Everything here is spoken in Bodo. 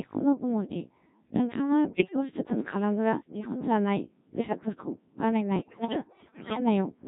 बेखौनो बुङो दि नोंथाङा बिगुर जोथोन खालामग्रा दिहुनजानाय बेसादफोरखौ बानायनाय आरो फाननायाव